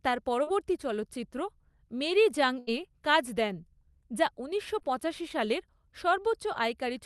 তার পরবর্তী চলচ্চিত্র মেরি জংয়ে কাজ দেন, যা ঊনিশশো পঁচাশি সালের সর্বোচ্চ আয়কারী